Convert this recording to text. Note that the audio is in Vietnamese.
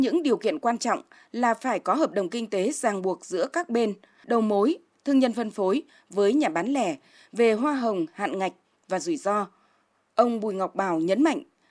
những điều kiện quan trọng là phải có hợp đồng kinh tế ràng buộc giữa các bên, đầu mối, thương nhân phân phối với nhà bán lẻ về hoa hồng, hạn ngạch và rủi ro. Ông Bùi Ngọc Bảo nhấn mạnh,